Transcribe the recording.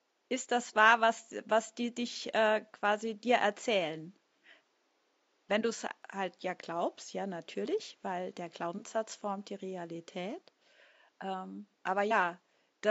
ist das wahr, was, was die dich äh, quasi dir erzählen? Wenn du es halt ja glaubst, ja, natürlich, weil der Glaubenssatz formt die Realität. Ähm, aber ja, da,